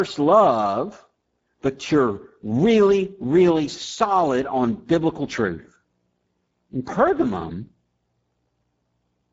love, but you're really, really solid on biblical truth. In Pergamum,